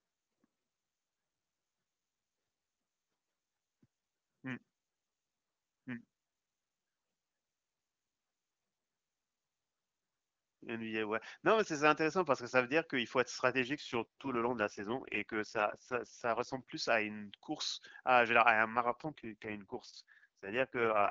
Mmh. Mmh. NBA, ouais. Non, mais c'est c'est intéressant parce que ça veut dire qu'il faut être stratégique sur tout le long de la saison et que ça, ça, ça ressemble plus à une course, à, je veux dire, à un marathon qu'u- qu'à une course. C'est-à-dire que euh,